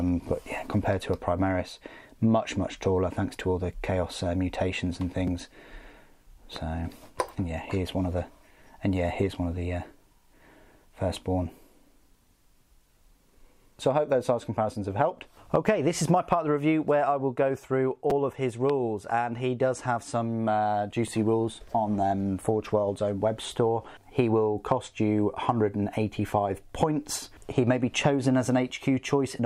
but yeah, compared to a Primaris, much, much taller thanks to all the Chaos uh, mutations and things. So, and yeah, here's one of the, and yeah, here's one of the uh, firstborn. So I hope those size comparisons have helped. Okay, this is my part of the review where I will go through all of his rules, and he does have some uh, juicy rules on um, Forge World's own web store. He will cost you 185 points. He may be chosen as an HQ choice in